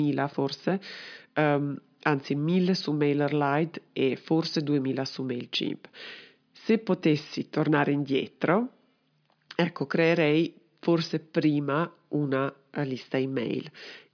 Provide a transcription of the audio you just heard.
forse, um, anzi 1000 su MailerLite e forse 2000 su MailChimp. Se potessi tornare indietro, ecco, creerei forse prima una eh, lista email